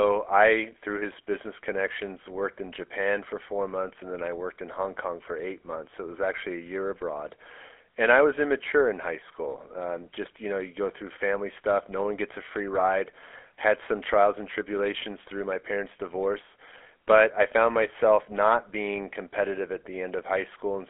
I, through his business connections, worked in Japan for four months and then I worked in Hong Kong for eight months. So it was actually a year abroad and I was immature in high school. Um, just you know, you go through family stuff. No one gets a free ride. Had some trials and tribulations through my parents' divorce, but I found myself not being competitive at the end of high school, and